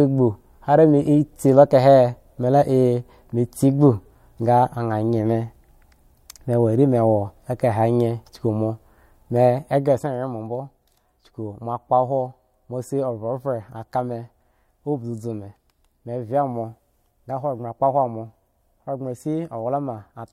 gbo mi si la ka he ga a mu are mi hwo ave yen mi a ga sin hiw mo bmo ma kpohw mi shi vu ve a kami mi vye mo mi hogbren kpo kho mo hongbre si ula a